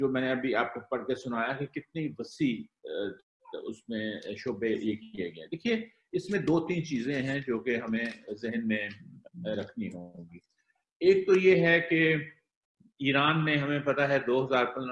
जो मैंने अभी आपको पढ़ के सुनाया कि कितनी वसी उसमें शोबे ये किए गए देखिए इसमें दो तीन चीज़ें हैं जो कि हमें जहन में रखनी होगी एक तो ये है कि ईरान ने हमें पता है 2015